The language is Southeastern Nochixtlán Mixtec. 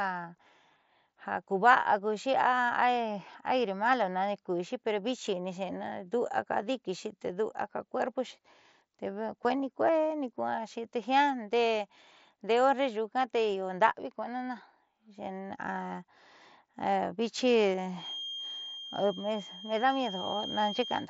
kuva'a kuuxi a aire malo naajkuuxi pe viichi niixe'enuuxi du'ua kaa dikixi du'ua kaa cuerpoxi tee kueeni. kueeni kua'axi teejia'a ndeé horre nyuuka teende'e nda'avi kuu anuna me da miedo o naanxee ka'ando.